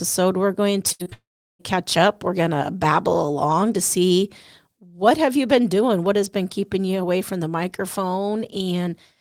episode, we're going to kind catch up. We're going to babble along to see what have you been doing? What has been keeping you away from the microphone? And